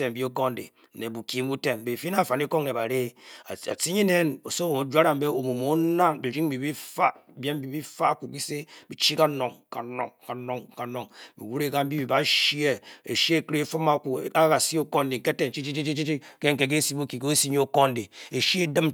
o okundi. byifi ne afanekong ne baryi a-ci nyn nen osowo bu-o-juarang be-omu'mu'onang'ng byuning nbyi byi fa'byiem bi-byi fa a'ku kesi bichi kanong byi wure byi ba-shee e-shee ekere e'fum aku ba nbe porthacourt. nbe Igbo. mbe-ke esi bukyi ke'esi okundi